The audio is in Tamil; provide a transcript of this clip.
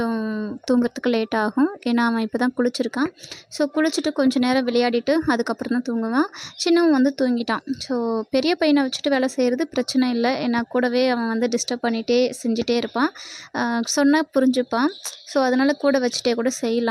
தூங்குறதுக்கு லேட் ஆகும் ஏன்னா அவன் இப்போ தான் குளிச்சிருக்கான் ஸோ குளிச்சுட்டு கொஞ்சம் நேரம் விளையாடிட்டு அதுக்கப்புறம் தான் தூங்குவான் சின்னவன் வந்து தூங்கிட்டான் ஸோ பெரிய பையனை வச்சுட்டு வேலை செய்கிறது பிரச்சனை இல்லை ஏன்னா கூடவே அவன் வந்து டிஸ்டர்ப் பண்ணிகிட்டே செஞ்சுட்டே இருப்பான் சொன்னால் புரிஞ்சுப்பான் ஸோ அதனால் கூட வச்சுட்டே கூட செய்யலாம்